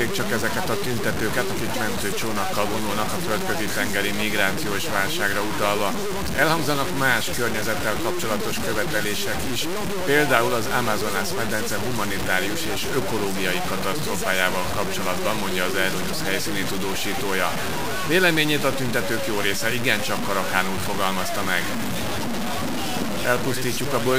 csak ezeket a tüntetőket, akik mentőcsónakkal vonulnak a földközi tengeri migrációs válságra utalva. Elhangzanak más környezettel kapcsolatos követelések is, például az Amazonas medence humanitárius és ökológiai katasztrófájával kapcsolatban, mondja az Eronyusz hely helyszíni tudósítója. Véleményét a tüntetők jó része igencsak karakánul fogalmazta meg. Elpusztítjuk a